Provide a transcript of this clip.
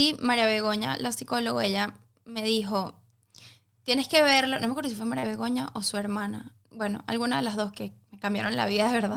María Begoña, la psicóloga, ella me dijo, tienes que verlo, no me acuerdo si fue María Begoña o su hermana, bueno, alguna de las dos que me cambiaron la vida de verdad,